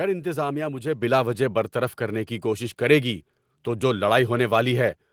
انتظامیہ مجھے بلا وجہ برطرف کرنے کی کوشش کرے گی تو جو لڑائی ہونے والی ہے